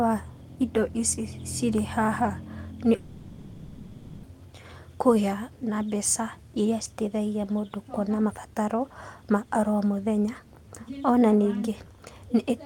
wa indo ici cirĩ haha kũgĩa na mbeca iria citeithagia mũndũ kũona mabataro ma oro mũthenya. Ona ningĩ